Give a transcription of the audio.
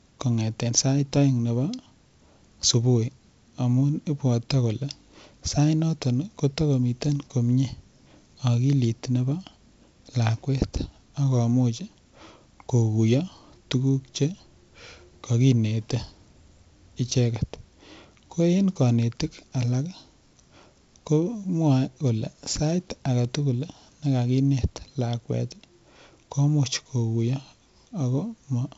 kongeteen sait oeng nebo subui amuun ibwote kole sait noton iih kotogomiten komyee okiliit nebo lakweek ak komuch koguyoo tuguuk chegoginete icheget, ko en konetik alak komwoe kole sait agetugul negagineet lakweet iih komuch koguyoo ago